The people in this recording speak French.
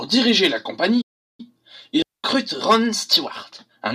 diriger la compagnie, il recrute Ron Stewart, un